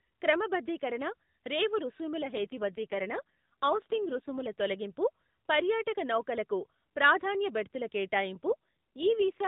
క్రమబద్ధీకరణ రేవు రుసుముల హేతుబద్ధీకరణ, ఔస్టింగ్ రుసుముల తొలగింపు, పర్యాటక నౌకలకు ప్రాధాన్య బెర్తుల కేటాయింపు, ఇ వీసా